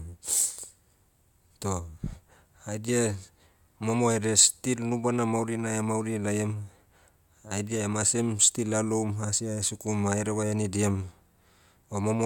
toh, haidia, momoherea still unubana maurina mauri laiam. Haidia emasem still aloum asi ahesikum ahereva henidiam. O